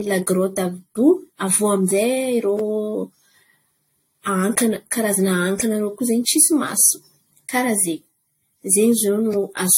lagrôty àby io. Avy eo amin'zay irô ankana karazan̈y ankana irô zen̈y tsisy maso. Zen̈y zio no azoko